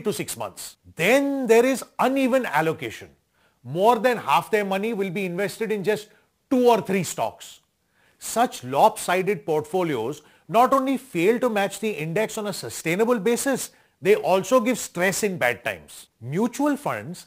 to six months. Then there is uneven allocation. More than half their money will be invested in just two or three stocks. Such lopsided portfolios not only fail to match the index on a sustainable basis, they also give stress in bad times. Mutual funds